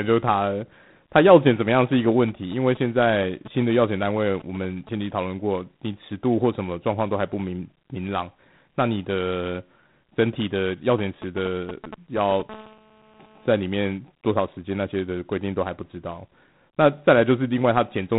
就是他他要检怎么样是一个问题，因为现在新的要检单位我们前期讨论过，你尺度或什么状况都还不明明朗，那你的。整体的要点词的要在里面多少时间那些的规定都还不知道。那再来就是另外他减重